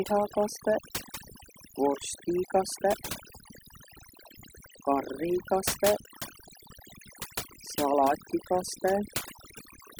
Hakklihakastõq, vorstikastõq, karrikastõq, saladikastõq,